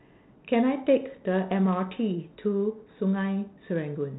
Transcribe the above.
Can I Take The M R T to Sungei Serangoon